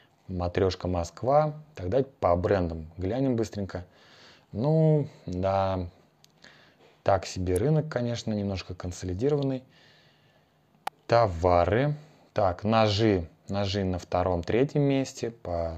Матрешка Москва. Тогда по брендам глянем быстренько. Ну, да, так себе рынок, конечно, немножко консолидированный. Товары. Так, ножи. Ножи на втором, третьем месте, по